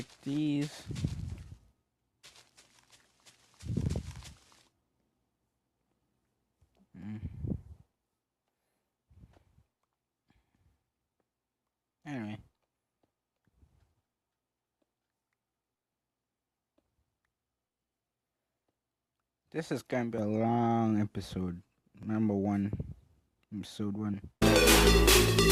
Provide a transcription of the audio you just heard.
these. Mm. Anyway. This is going to be a long episode. Number one. Episode one.